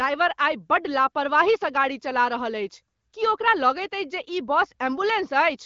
Driver आइ बड्ड लापरवाही सँ गाड़ी चला रहल अछि। की ओकरा लगैत अछि जे ई बस एम्बुलेंस अछि?